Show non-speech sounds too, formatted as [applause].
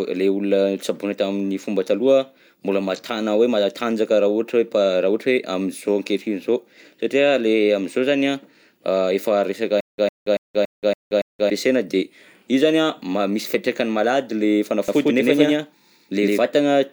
le olona tsaboina tamin'ny fomba taloha mbola mahatana hoe matanjaka, raha ohatra hoe pa- raha ohatra hoe amizao ankehitriny zao, satria le amizao zany an, [hesitation] efa resaka ampiasaina, de misy fiantraikany malady fanafody nefany an le vatagna